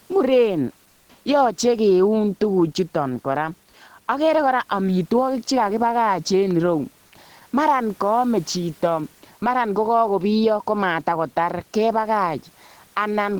Mureen yachei keuun tuguuk chutoon kora agere kora amitwagiik che kagibagaach en yuu maran kayame chitoo maraan ko kakobiyaah ko matakotaar kebagaach anan